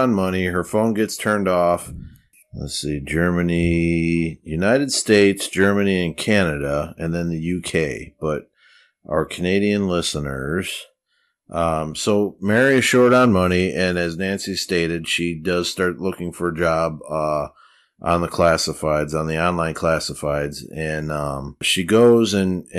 on money. Her phone gets turned off. Let's see, Germany, United States, Germany, and Canada, and then the UK. But our Canadian listeners. Um, so Mary is short on money, and as Nancy stated, she does start looking for a job uh, on the classifieds, on the online classifieds, and um, she goes and